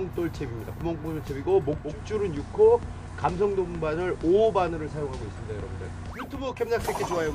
돌잽입니다. 구멍뽕 돌잽이고 목줄은 6호 감성동 바늘 5호 바늘을 사용하고 있습니다. 여러분들. 유튜브 캡락 새끼 좋아요